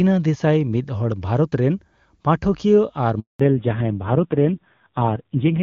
ᱴᱤᱱᱟ ᱫᱮᱥᱟᱭ ᱢᱤᱫᱦᱚᱲ ᱵᱷᱟᱨᱚᱛ ᱨᱮᱱ ᱯᱟᱴᱷᱚᱠᱤᱭᱟᱹ ᱟᱨ ᱢᱚᱰᱮᱞ ᱡᱟᱦᱟᱸᱭ ᱵᱷᱟᱨᱚᱛ ᱨᱮᱱ ᱟᱨ